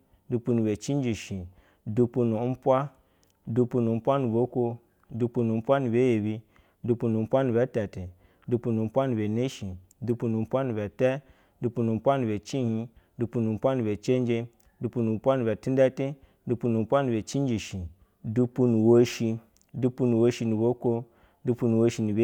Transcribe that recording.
dupuni ba cijishi dupu nu upug dupu nu uwape mul boko dupu nu upa no be yebi, dupu nu upa no be tetu, dupu nu upa no be neshe dupu nu upa no be te dupu nu upa no be cihi dupu nu upa no be cenje dupu nu upa no be tidetu dupu nu upa no be cijishi dumpu nu woshi dupunu woshu nu boko, dupu nu woshi ni be